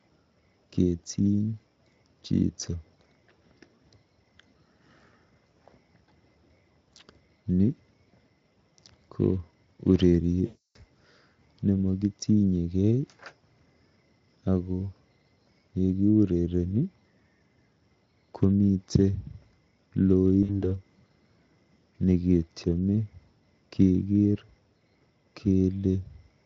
ketiny chito. Ni ko ureriet nemakitinyekei ako yekiurereni komi loindo neketiame keker kele